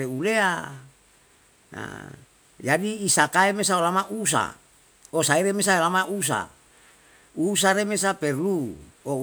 reuleya jadi isakae me saolama usa, saere me saolama usa, usa re mesa perlu